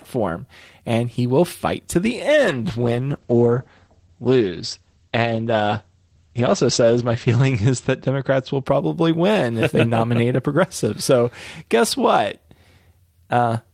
platform and he will fight to the end, win or lose. And uh, he also says, My feeling is that Democrats will probably win if they nominate a progressive. So guess what? Uh,